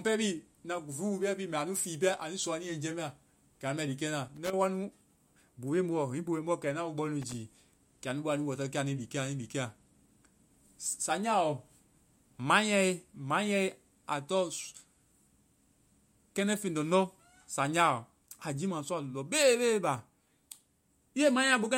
pɛ bi, mɛ voowoo pɛ bi mɛ a nu fii pɛ, anu sɔ anui yɛ ŋ jɛmɛa. Kɛ anu bɛ liikɛ na. Ndɔ woanu, bu be ŋ boɔ. Hiŋi bo bɛ ŋ boɔ, kɛ na wo bɔnu jii. Kɛ anu bɔnu i wɔsɛ kɛa, anui liikɛa, anui liikɛa saŋjaɔ. Manyae-manyae a tɔŋ kɛndɛ feŋ lɔŋdɔ saŋjaɔ a jiimasɔa lɔbebe ba. I be manyae a bokɛna